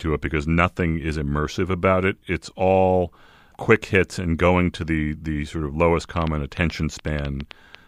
to it because nothing is immersive about it. It's all quick hits and going to the the sort of lowest common attention span